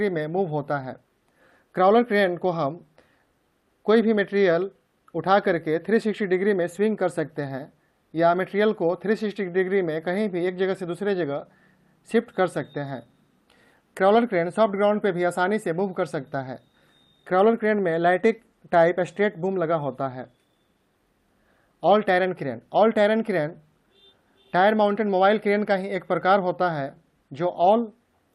में मूव होता है क्राउलर क्रेन को हम कोई भी मटेरियल उठा करके 360 डिग्री में स्विंग कर सकते हैं या मटेरियल को 360 डिग्री में कहीं भी एक जगह से दूसरे जगह शिफ्ट कर सकते हैं क्रॉलर क्रेन सॉफ्ट ग्राउंड पर भी आसानी से मूव कर सकता है क्रॉलर क्रेन में लाइटिक टाइप स्ट्रेट बूम लगा होता है all terrain crane all terrain crane tyre mountain mobile crane का ही एक प्रकार होता है जो ऑल